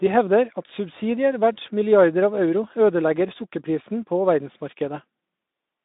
De hevder at subsidier verdt milliarder av euro ødelegger sukkerprisen på verdensmarkedet.